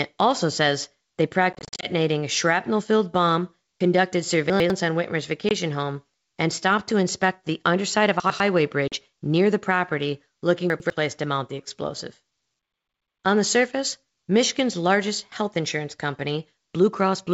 also says they practiced detonating a shrapnel filled bomb conducted surveillance on Whitmer's vacation home, and stopped to inspect the underside of a highway bridge near the property looking for a place to mount the explosive. On the surface, Michigan's largest health insurance company, Blue Cross Blue